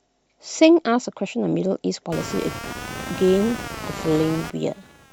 Singh asked A question on middle east policies again the following year